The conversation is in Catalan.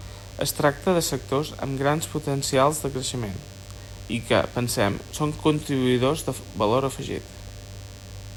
Es tracta de sectors amb grans potencials de creixement, i que, pensem, són contribuïdors de valor afegit.